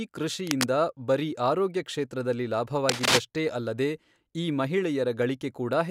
ಕೃಷಿಯಿಂದ ಬರೀ ಅರೋಗ್ಯ ಕ್ಷೇತ್ರದಲ್ಲಿ ಲಾಭವಾಗಿದ್ದಷ್ಟೇ ಅಲ್ಲದೆ ಈ ಮಹಿಳೆಯರ ಗಳಿಕೆ ಕೂಡ